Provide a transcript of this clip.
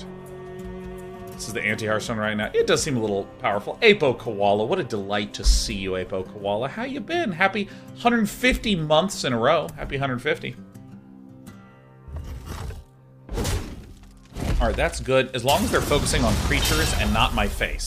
This is the anti-Hearthstone right now. It does seem a little powerful. Apo Koala, what a delight to see you, Apo Koala. How you been? Happy 150 months in a row. Happy 150. Alright, that's good. As long as they're focusing on creatures and not my face.